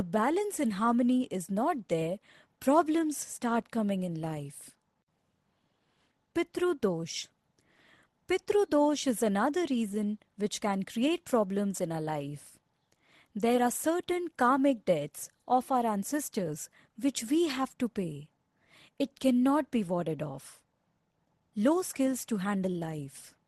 balance and harmony is not there, problems start coming in life. Pitru Dosh Pitru Dosh is another reason which can create problems in our life. There are certain karmic debts of our ancestors which we have to pay. It cannot be warded off. Low skills to handle life.